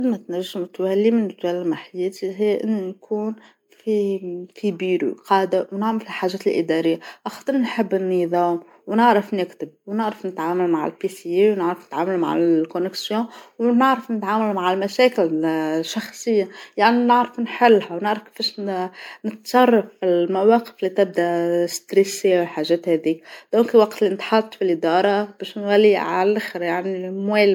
تنجم تولى من تتولى مع حياتى هى أنو نكون في-في بيرو قاعدة ونعمل الحاجات الإدارية، أختر نحب النظام ونعرف نكتب ونعرف نتعامل مع ال بى سى ونعرف نتعامل مع الكونكسيو ونعرف نتعامل مع المشاكل الشخصية يعني نعرف نحلها ونعرف كيفاش ن-نتصرف في المواقف اللي تبدأ ستريسيا والحاجات هاذي، لك الوقت اللي نتحط في الإدارة باش نغلي عالآخر يعني أموال